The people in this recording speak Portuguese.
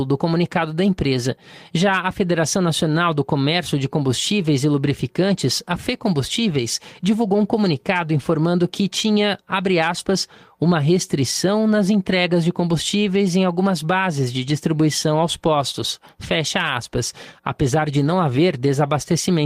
do comunicado da empresa. Já a Federação Nacional do Comércio de Combustíveis e Lubrificantes, a FECombustíveis, divulgou um comunicado informando que tinha, abre aspas, uma restrição nas entregas de combustíveis em algumas bases de distribuição aos postos, fecha aspas, apesar de não haver desabastecimento